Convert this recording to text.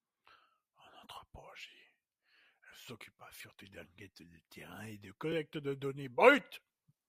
En anthropologie, elle s'occupa surtout d'enquêtes de terrain et de collecte de données brutes.